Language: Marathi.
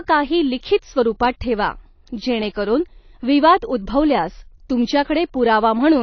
सर्वकाही लिखित स्वरूपात ठेवा, जेणेकरून विवाद उद्भवल्यास तुमच्याकडे पुरावा म्हणून